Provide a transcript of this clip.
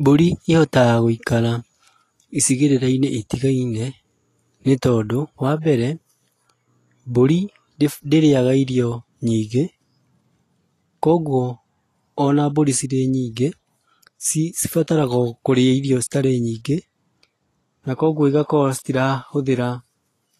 Mbũri ĩhotaga gũikara icigĩrĩra-inĩ itigaine, nĩtondũ, wambere, mbũri ndĩrĩaga irio nyingĩ, kuoguo ona mbũri cirĩ nyingĩ, cibataraga o kũrĩa irio citarĩ nyingĩ, na kuoguo igakorwo citirahũthĩra